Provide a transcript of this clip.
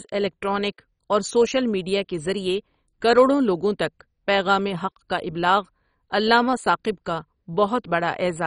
electronic اور social media کے ذریعے کروڑوں لوگوں تک پیغام حق کا ابلاغ علامہ ثاقب کا بہت بڑا اعزاز